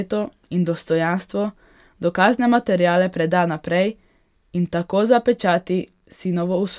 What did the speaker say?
in dostojanstvo, dokazne materiale preda naprej in tako zapečati sinovo